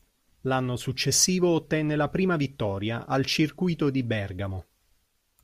L'anno successivo ottenne la prima vittoria, al "Circuito di Bergamo".